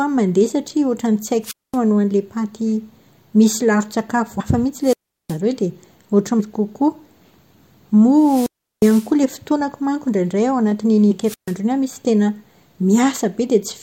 aho no mandeha satria ohatran'ny tsy haiko ny manao an'ilay paty, misy laron-tsakafo hafa mihitsy ataon'izareo dia ohatran'ny matsiro kokoa. Moa, ilay fotoanko manko indraindray ao anatin'iny isan-kerinandro iny aho misy tena miasa be dia tsy